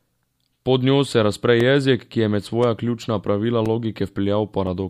Pod njo se razpre jezik, ki je med svoja ključna pravila logike vpeljal paradoks.